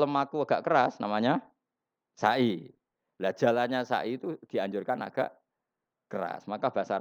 maku agak keras namanya sa'i. Lah jalannya sa'i itu dianjurkan agak keras. Maka bahasa